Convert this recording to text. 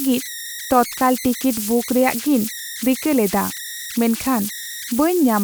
ᱞᱟᱹᱜᱤᱫ Tatkal ticket book ᱨᱮᱭᱟᱜᱤᱧ ᱨᱤᱠᱟᱹ ᱞᱮᱫᱟ ᱢᱮᱱᱠᱷᱟᱱ ᱵᱟᱹᱧ ᱧᱟᱢ